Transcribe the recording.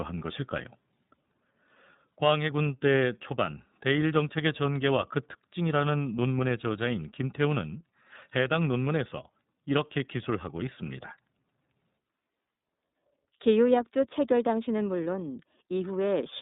한 것일까요? 광해군 때 초반 대일 정책의 전개와 그 특징이라는 논문의 저자인 김태우는 해당 논문에서 이렇게 기술하고 있습니다. 기후약조 체결 당시는 물론 이후에